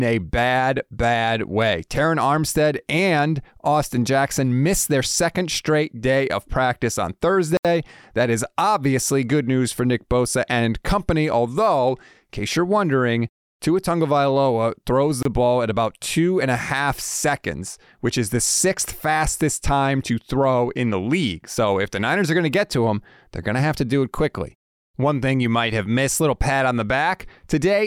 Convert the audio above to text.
a bad, bad way. Terron Armstead and Austin Jackson missed their second straight day of practice on Thursday. That is obviously good news for Nick Bosa and company, although, in case you're wondering, Tua Tagovailoa throws the ball at about two and a half seconds, which is the sixth fastest time to throw in the league. So if the Niners are going to get to him, they're going to have to do it quickly. One thing you might have missed, little pat on the back. Today